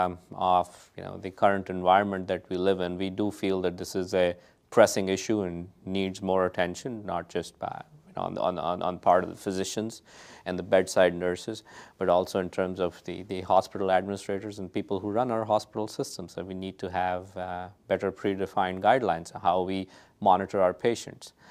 um, of you know the current environment that we live in. We do feel that this is a pressing issue and needs more attention, not just by on, on, on part of the physicians and the bedside nurses, but also in terms of the, the hospital administrators and people who run our hospital systems. And we need to have uh, better predefined guidelines how we monitor our patients